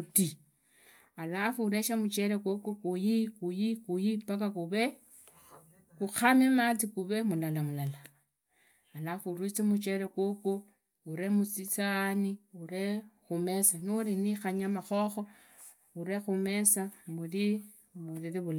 muti. alafu. ureshe muchele gwogwo guyii paka guvoo gukhamee mazi paka guvee mulala malala. alafu ururize muchele gwogwo. uremuzisahani. urekhumisa nuri nakhanyama khokho uree khumesa. urii uhuvive